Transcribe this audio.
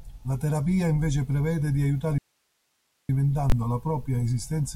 La terapia invece prevede di aiutare sperimentando la propria esistenza